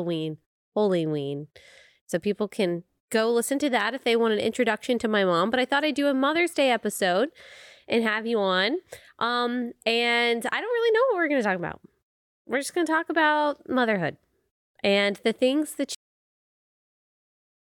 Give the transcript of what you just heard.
Halloween. So people can go listen to that if they want an introduction to my mom. But I thought I'd do a Mother's Day episode and have you on. Um, and I don't really know what we're going to talk about. We're just going to talk about motherhood and the things that you've